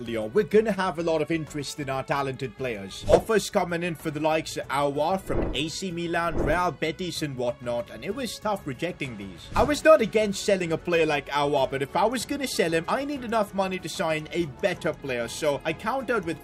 We're going to have a lot of interest in our talented players. Offers coming in for the likes of Aouar from AC Milan, Real Betis and whatnot and it was tough rejecting these. I was not against selling a player like Aouar, but if I was going to sell him, I need enough money to sign a a better player. So I countered with